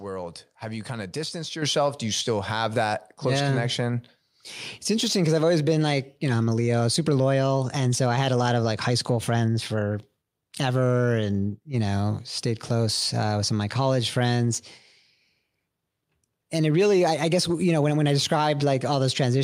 world? Have you kind of distanced yourself? Do you still have that close yeah. connection? It's interesting because I've always been like, you know, I'm a Leo, super loyal. And so I had a lot of like high school friends for ever and, you know, stayed close uh, with some of my college friends. And it really, I, I, guess, you know, when, when I described like all those transitions